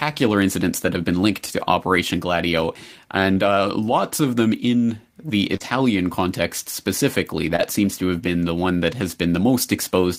spectacular incidents that have been linked to Operation Gladio, and uh, lots of them in the Italian context specifically. That seems to have been the one that has been the most exposed